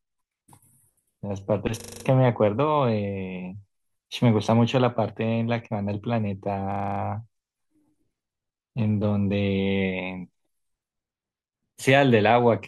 Las partes que me acuerdo, eh, sí, me gusta mucho la parte en la que van al planeta, en donde sea el del agua,